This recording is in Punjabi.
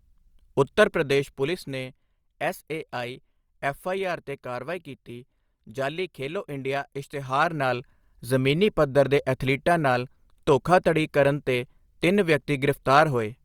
ਉੱਤਰ ਪ੍ਰਦੇਸ਼ ਪੁਲਿਸ ਨੇ ਐੱਸਏਆਈ ਐੱਫਆਈਆਰ ਤੇ ਕਾਰਵਾਈ ਕੀਤੀ, ਜਾਅਲੀ ਖੇਲੋ ਇੰਡੀਆ ਇਸ਼ਤਿਹਾਰ ਨਾਲ ਜ਼ਮੀਨੀ ਪੱਧਰ ਦੇ ਅਥਲੀਟਾਂ ਨਾਲ ਧੋਖਾਧੜੀ ਕਰਨ ਤੇ ਤਿੰਨ ਵਿਅਕਤੀ ਗ੍ਰਿਫ਼ਤਾਰ ਹੋਏ।